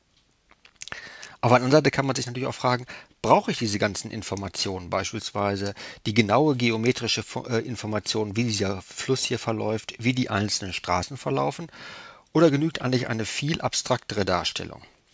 Auf der anderen Seite kann man sich natürlich auch fragen, brauche ich diese ganzen Informationen, beispielsweise die genaue geometrische äh, Information, wie dieser Fluss hier verläuft, wie die einzelnen Straßen verlaufen, oder genügt eigentlich eine viel abstraktere Darstellung?